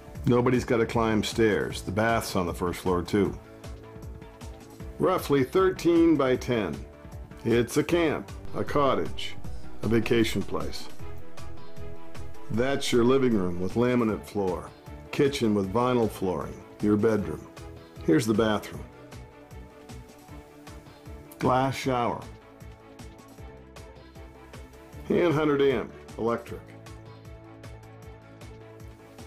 Nobody's got to climb stairs. The bath's on the first floor too. Roughly 13 by 10. It's a camp, a cottage a vacation place. That's your living room with laminate floor, kitchen with vinyl flooring, your bedroom. Here's the bathroom. Glass shower. and 100 amp, electric.